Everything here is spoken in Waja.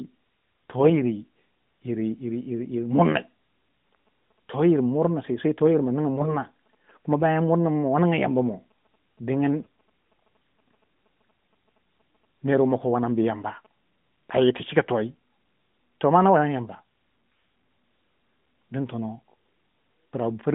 toyiri yiri yiri to ryir muran sosai toyir muran kuma bayan wannan ma wananga Yamba mo dingin ner wu mako wannanbu Yamba a yirti cika toh ma na wanna Yamba to din tono, pra wubu pir